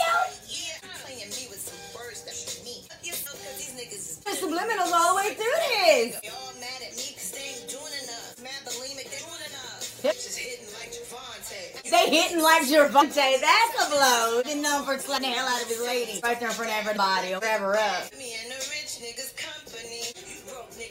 Yeah, playing me with some words that worship me. Fuck yourself, cause these niggas is subliminals all the way through this. Y'all mad at me cause they ain't doing enough. Mad bulimic, they chewing enough. Yeah. Bitches hitting like Javante. They hitting like Javante. That's a blow. Been known for slapping the hell out of his lady. Right there in front of her body. Forever up. Me and the rich niggas company. You broke niggas